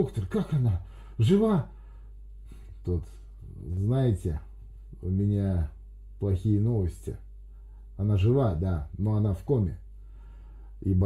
доктор, как она, жива? Тот, знаете, у меня плохие новости. Она жива, да, но она в коме. И